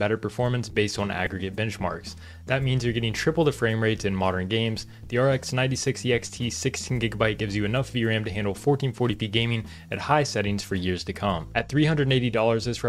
better performance based on aggregate benchmarks. That means you're getting triple the frame rates in modern games. The RX 9060 XT 16GB gives you enough VRAM to handle 1440p gaming at high settings for years to come. At $380, this